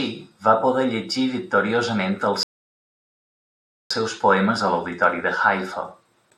va poder llegir victoriosament els seus poemes a l'auditori de Haifa.